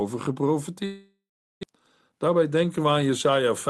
over geprofiteerd. Daarbij denken we aan Jesaja